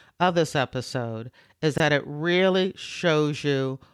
of this episode is that it really shows you